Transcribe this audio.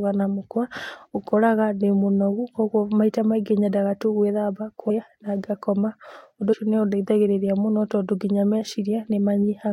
na mũkwa ũkoraga ndĩ mũnogũ kogwo maita maingĩ nyendaga tũ gũĩthamba, kũrĩa na nga koma. Ũndũ ũcio nĩ ũndeithagĩrĩria mũno tondũ nginya meciria nĩ manyihaga